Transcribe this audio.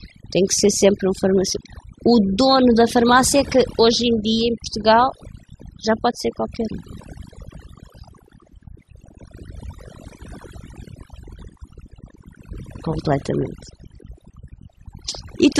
Tem que ser sempre um farmacêutico. O dono da farmácia, é que hoje em dia em Portugal já pode ser qualquer um, completamente. E tu,